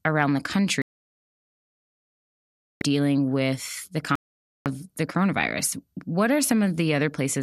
around the country dealing with the consequences of the coronavirus. What are some of the other places